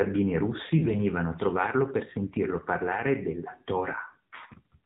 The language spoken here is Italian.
rabbini russi venivano a trovarlo per sentirlo parlare della Torah.